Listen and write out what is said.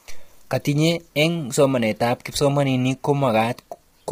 Katinyet eng somanetab kipsomanink komagat konget eng kwen eng muswonotet kotugul-kotoreti programishekab